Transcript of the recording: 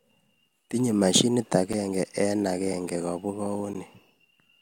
Tinyei mashinit agenge eng agenge kobugouni